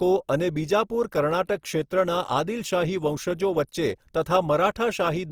અને બીજાપુર કર્ણાટક ક્ષેત્રના આદિલ શાહી વંશજો વચ્ચે તથા મરાઠા શાહી